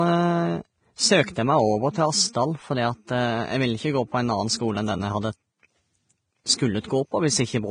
søkte jeg meg over til Asdal, fordi at jeg ville ikke gå på en annen skole enn den jeg hadde skullet gå på hvis ikke